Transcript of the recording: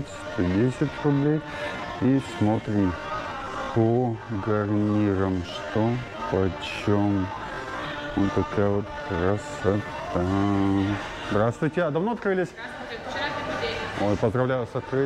110 рублей. И смотрим по гарнирам, что почем. Вот такая вот красота. Здравствуйте, а давно открылись? Здравствуйте, вчера Ой, поздравляю с открытием,